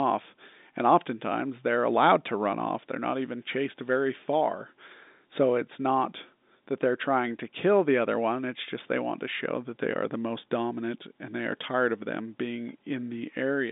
off. And oftentimes they're allowed to run off, they're not even chased very far. So it's not that they're trying to kill the other one, it's just they want to show that they are the most dominant and they are tired of them being in the area.